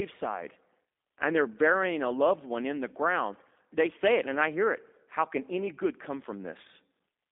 graveside and they're burying a loved one in the ground, they say it, and I hear it. How can any good come from this?